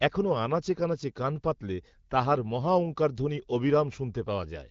এখনও, আনাচে কানাচে কান পাতিলে, তাহার মহাওঙ্কারধ্বনি অবিরাম শুনিতে পাওয়া যায়